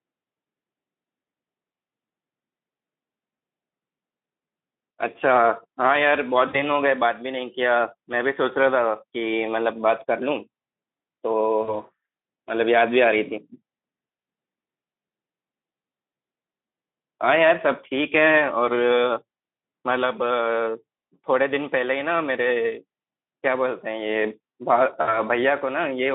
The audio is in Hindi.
अच्छा हाँ यार बहुत दिन हो गए बात भी नहीं किया मैं भी सोच रहा था कि मतलब बात कर लूँ तो मतलब याद भी आ रही थी हाँ यार सब ठीक है और अ, मतलब अ, थोड़े दिन पहले ही ना मेरे क्या बोलते हैं ये भा, अ, भैया को ना ये